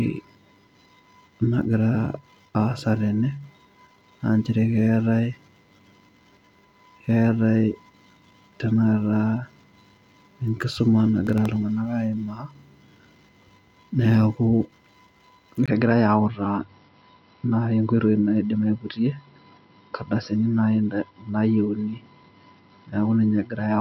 nagira aasa tene, naa nchere keetae keetae enkisuma tenakata nagira iltunganak aimaa neeku kegirae autaa naai nkoitoi naidim aiputie nkardasini naayiuni. neeku ninche egirae